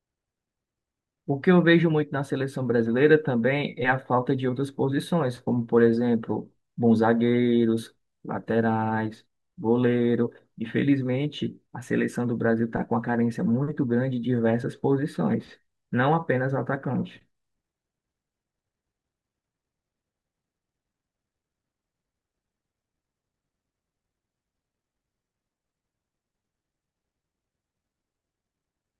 O que eu vejo muito na seleção brasileira também é a falta de outras posições, como, por exemplo, bons zagueiros, laterais, goleiro. Infelizmente, a seleção do Brasil está com uma carência muito grande de diversas posições, não apenas atacante.